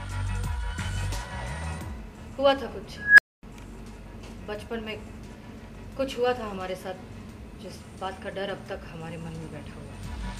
हुआ था कुछ बचपन में कुछ हुआ था हमारे साथ जिस बात का डर अब तक हमारे मन में बैठा हुआ है